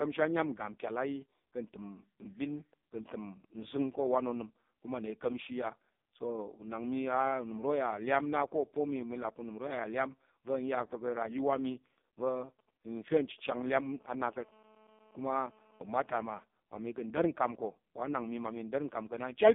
ka̱mshi ayam ngga mpyal á yi ka̱ ntəm mbin ka̱ ntəm nzəng ko owan onəm kuma nna i ka̱mshi á. So unang mi unəm uro yà lyam na ká̱ opo mi, mi là pa̱ uro yà lyam, va̱ n ya pa̱ ka̱ rayuwa mi va̱ nfe chichang lyam na ka̱t á na kuma oma ta mmami ka̱ ɗa̱r nkam ko wa anung mmami ka̱ nɗa̱r nkam ko nchal